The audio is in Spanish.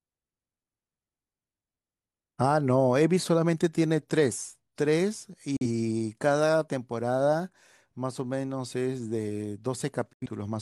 Ah, no, Evi solamente tiene tres, tres y cada temporada más o menos es de 12 capítulos, más